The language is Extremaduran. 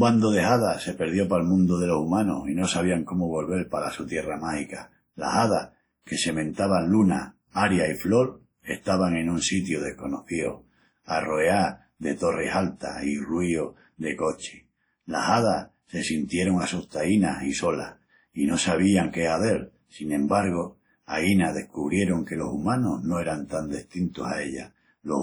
bandu de hadas se perdió pal mundu delos umanus, i no sabían cómu golvel pala su tierra mágica. Las hadas, que se mentavan Luna, Aria i Frol, estavan en un sitiu desconocíu, arroeás de torris altas i ruíu de cochis. Las Hadas se sintierun assustaínas i solas, i no sabían qué hazel. Sin embargu, aína descubrierun que los umanus no eran tan destintus a ellas. Los